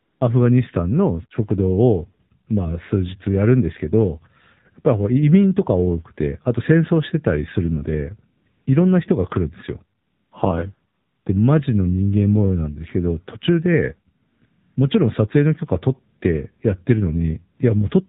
アフガニスタンの食堂をまあ、数日やるんですけどやっぱ移民とか多くてあと戦争してたりするのでいろんな人が来るんですよ。はい、でマジの人間模様なんですけど途中でもちろん撮影の許可取ってやってるのにいやもう取っ